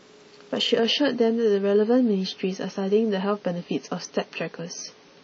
but she assured them that the relevant ministries are studying the health benefits of step trackers